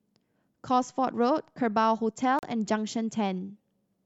Cosford Road Kerbau Hotel and Junction Ten